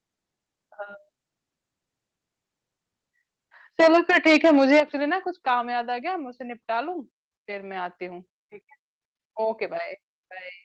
चलो फिर ठीक है मुझे एक्चुअली ना कुछ काम याद आ गया मैं उसे निपटा लूं फिर मैं आती हूँ ठीक है ओके बाय बाय।